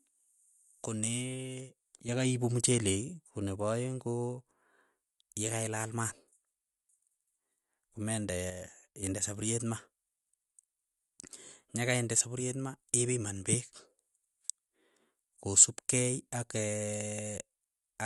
kone yakaiipu mchelek konepo aeng' ko yakailal maat, komendee inde sapuriet ma, nyakainde sapurie ma, ipiman peek kosupeki ak